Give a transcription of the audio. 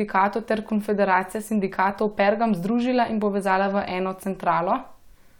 sindikatov ter konfederacija sindikatov Pergam združila in povezala v eno centralo?